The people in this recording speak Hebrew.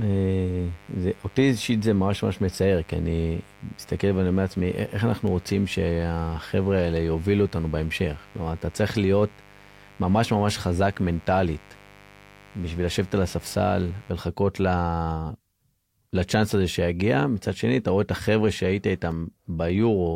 אה, זה, אותי אישית זה ממש ממש מצער, כי אני מסתכל ואני אומר לעצמי, אה, איך אנחנו רוצים שהחבר'ה האלה יובילו אותנו בהמשך? לא, אתה צריך להיות ממש ממש חזק מנטלית, בשביל לשבת על הספסל ולחכות ל... לצ'אנס הזה שיגיע, מצד שני אתה רואה את החבר'ה שהיית איתם ביורו